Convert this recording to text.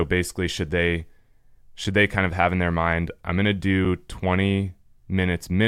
basically, should they? Should they kind of have in their mind, I'm going to do 20 minutes